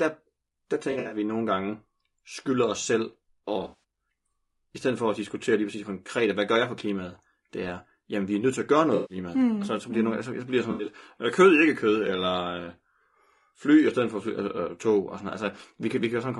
der, der tænker jeg, at vi nogle gange skylder os selv, og i stedet for at diskutere lige præcis konkret, hvad gør jeg for klimaet, det er, jamen vi er nødt til at gøre noget klimaet. Mm. Og så, så, bliver nogle, så, så bliver sådan lidt, øh, kød ikke kød, eller øh, fly i stedet for fly, øh, øh, tog og sådan noget. Altså, vi kan, vi kan sådan